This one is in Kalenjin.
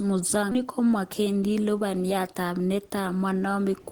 Musonga:Murenik komagenki lubaniat tab kinet monome